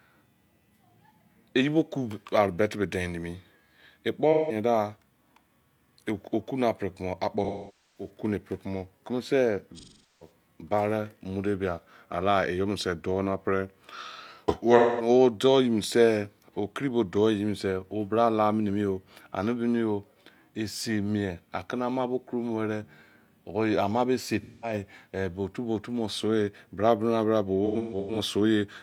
iye bo ku nut ware ka timi den emi ekpo mien do a oku na pre okpo kure pre como keme se bare mu de bia ala ye bo se do na pre wo bo do me se owo kiri bo do i se owo bra la me ne o ane esei mien ka na ama bo koro mu were ama bo esi fa ebo tu tu sua bra bra owo bo mo su ye.